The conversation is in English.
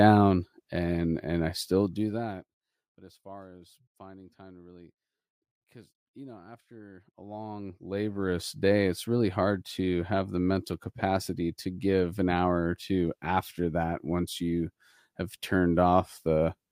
down and and I still do that. But as far as finding time to really cuz you know, after a long, laborious day, it's really hard to have the mental capacity to give an hour or two after that once you have turned off the